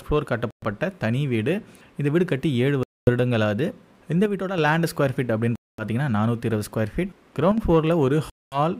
floor கட்டப்பட்ட தனி வீடு இந்த வீடு கட்டி ஏழு வருடங்களாது இந்த வீட்டோட லேண்ட் ஸ்கொயர் ஃபீட் அப்படின்னு பார்த்தீங்கன்னா நானூற்றி இருபது ஸ்கொயர் ஃபீட் கிரவுண்ட் ஃப்ளோரில் ஒரு ஹால்